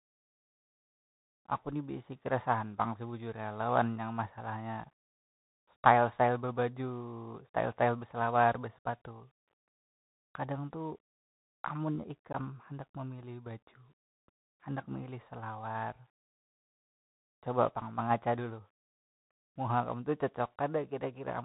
aku ni beisi keresahan pang sebujurnya lawan yang masalahnya style style bebaju style style beselawar besepatu kadang tu amunnya ikam handak memilih baju handak memilih selawar coba pang mengaca dulu muha kam tu cocok kada kira kira